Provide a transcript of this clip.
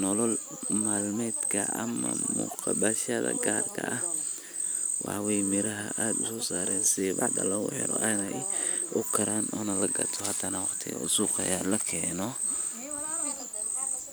nolol maalmeedka ama munaasabadaha gaarka ah, waxaa weyee miraahan aad ayey usosaaran sithii bacdaa logu xiro aad ukaran, onaa lagato waqtiga hadana suqa laakeno.